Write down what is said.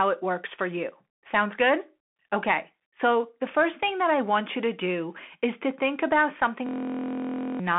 it works for you. Sounds good? Okay. So, the first thing that I want you to do is to think about something non